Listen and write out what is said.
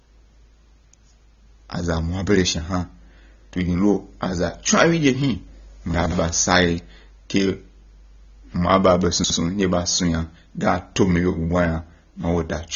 aza mwabare shni hna tungni lo aza tsawyi ndye hni migaba ba ye, ke ḃa bosnusnu ndye snu yna da ga ta mi wyego bwa yna da